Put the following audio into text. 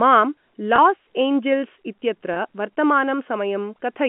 मां Los Angeles इत्यत्र वर्तमानं समयं कथय